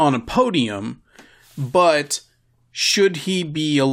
on a podium, but should he be